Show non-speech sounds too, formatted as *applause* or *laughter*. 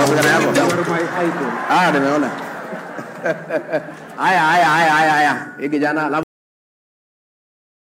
Ah, nimeona. *laughs* Haya haya haya haya haya. Hii kijana, alafu